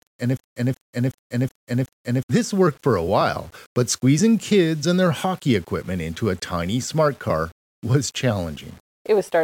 and a This worked for a while, but squeezing kids and their hockey equipment into a tiny smart car was challenging. It was starting